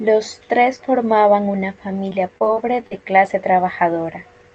Los tres formaban una familia pobre de clase trabajadora.